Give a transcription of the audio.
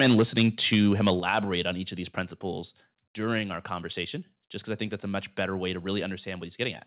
listening to him elaborate on each of these principles during our conversation, just because I think that's a much better way to really understand what he's getting at.